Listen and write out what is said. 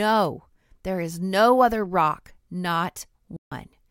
No, there is no other rock, not one.